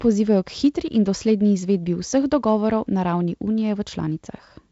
pozivajo k hitri in dosledni izvedbi vseh dogovorov na ravni unije v članicah.